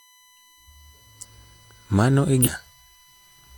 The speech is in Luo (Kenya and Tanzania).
Mano e